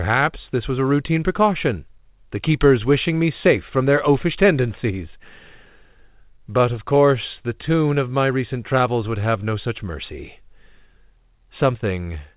Perhaps this was a routine precaution, the keepers wishing me safe from their oafish tendencies. But of course, the tune of my recent travels would have no such mercy. Something